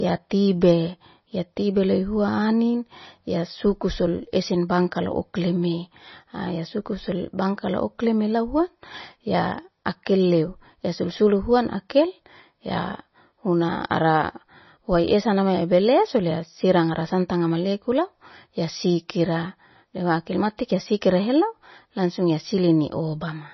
ya tibe, ya tibe loy hua anin ya suku sul esen bangkala ukleme ya suku sul bangkala ulkeme lau hua ya akeleo, ya sulsulu loy huan akel ya hun ara huwai esan nama ebele solea serang ra santanga malekula ya sikir, leu akil matika sikira heloy langsung ya silini obama.